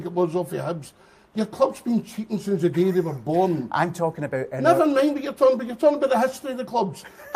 it was, off your Hibs. Your club's been cheating since the day they were born. I'm talking about. Never mind what you're talking about. You're talking about the history of the clubs.